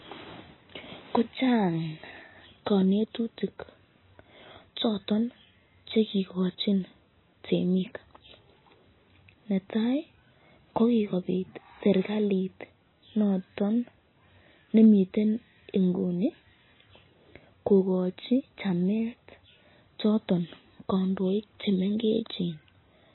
kochang konetutik chotonche kigochin temik. Netai ko kigobit serkalit noton nemiten inguni kogochi chamet choton kondoik che mengechen